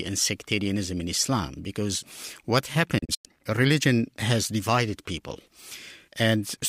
and sectarianism in Islam because what happens, religion has divided people. And